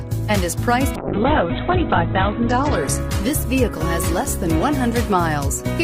and is priced below $25,000. This vehicle has less than 100 miles. Here